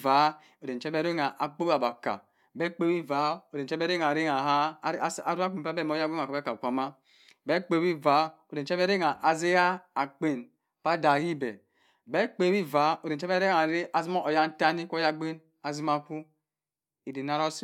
eva eden cha mme erengh akpe bah aka beh kpewi eva eden cha beh rengha rengha ha aruk akpen bah beh mma oyagbin nwa abeh hah akwa mma beh arangha asiha akpen pah daghe beh kpewi eva eden cha beh arengha asimo oyant ane kwo oyagbin asima akwu edi na asimeh